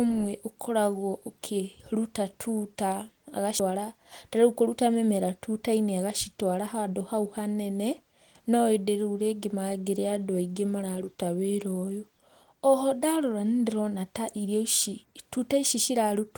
ũmwe ũkoragwo ũkĩruta tuta agacitwara, ta rĩũ kũruta mĩmera tuta-inĩ agacitwara handũ hau hanene, no ĩndĩ mangĩrĩ andũ aingĩ mararuta wĩra ũyũ. O ho ndarora nĩndĩrona ta irio ici, tuta ici cirarutwo